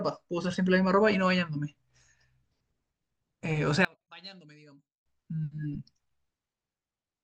ropa. Puedo usar siempre la misma ropa y no bañándome. Eh, o sea, bañándome, digamos. Mm,